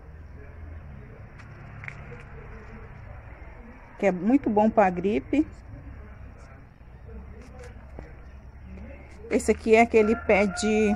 Que é muito bom para gripe. Esse aqui é aquele pé de,